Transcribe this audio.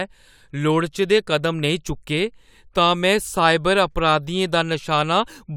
लोड़चदे कदम नेईं चुक्के तां में साइबर अपराधियें दा निशाना